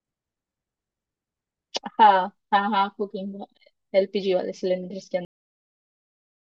हाँ हाँ हाँ कुकिंग एलपीजी वाले सिलेंडर्स के अंदर